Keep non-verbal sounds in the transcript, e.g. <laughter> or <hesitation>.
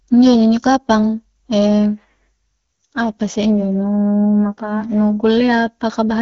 injoji-injo kapang <hesitation> apasse injo nu kullea paka